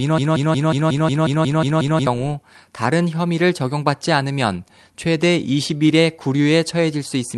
경우 다른 혐의를 적용받지 않으면 최대 20일의 구류에 처해질 수